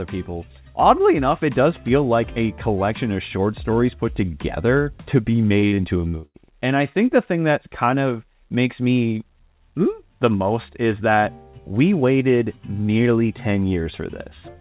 people. Oddly enough, it does feel like a collection of short stories put together to be made into a movie. And I think the thing that kind of makes me mm, the most is that we waited nearly 10 years for this.